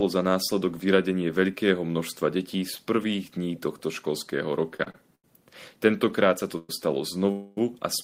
za následok vyradenie veľkého množstva detí z prvých dní tohto školského roka. Tentokrát sa to stalo znovu a